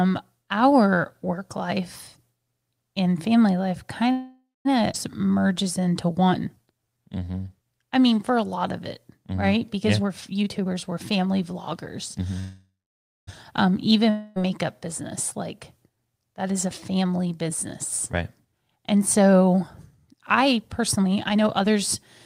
our work life and family life kind of just merges into one. Mm-hmm. I mean, for a lot of it, mm-hmm. right? Because yeah. we're YouTubers, we're family vloggers. Mm-hmm. Um, even makeup business, like that is a family business. Right. And so I personally, I know others